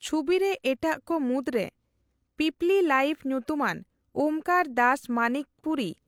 ᱪᱷᱩᱵᱤ ᱨᱮ ᱮᱴᱟᱜ ᱠᱚ ᱢᱩᱫᱽᱨᱮ ᱯᱤᱯᱞᱤ ᱞᱟᱭᱤᱵᱷ ᱧᱩᱛᱩᱢᱟᱱ ᱳᱢᱠᱟᱨ ᱫᱟᱥ ᱢᱟᱱᱤᱠᱯᱩᱨᱤ